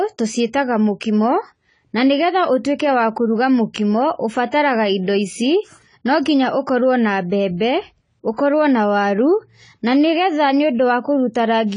tũciĩtaga mũkimo na nĩgetha ũtwĩke wa kũruga mũkimo, ũbataraga indo ici, nonginya ũkorwo na mbembe ũkorwo na waru na nĩgetha nĩũndũ wa kũruta rangi